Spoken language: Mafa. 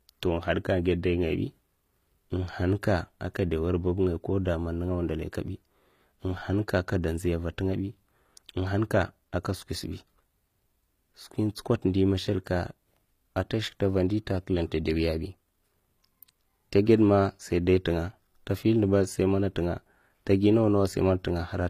n' hadka a gèd dayi ngaya bi, n'han ka akada wèr babngaya man nènga ko man wandalahi kabi n'hanka aka da ndzi ava a tinga bi, nèng ata a skwi tsukota ndi mèshèlika ta dè wiya bi, tagi mè ba sai man atènga, tafi zlèmbad ba sai man a tunga harman